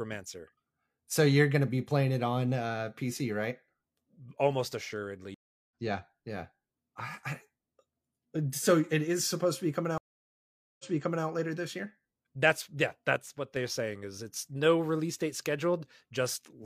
necromancer. So you're going to be playing it on uh, PC, right? Almost assuredly, Yeah, yeah. I, I, uh, so it is supposed to be coming out later this year? that's yeah that's what they're saying is it's no release date scheduled just